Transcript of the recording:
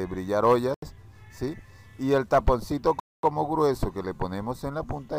brillar ollas, ¿sí? Y el taponcito como grueso que le ponemos en la punta